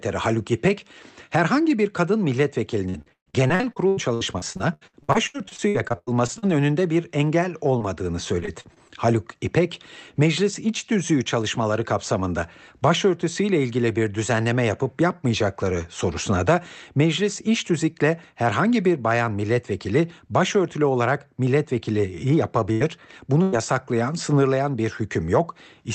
Haluk İpek herhangi bir kadın milletvekilinin genel kurul çalışmasına başörtüsüyle katılmasının önünde bir engel olmadığını söyledi. Haluk İpek, meclis iç düzüğü çalışmaları kapsamında başörtüsüyle ilgili bir düzenleme yapıp yapmayacakları sorusuna da meclis iç düzükle herhangi bir bayan milletvekili başörtülü olarak milletvekili yapabilir. Bunu yasaklayan, sınırlayan bir hüküm yok.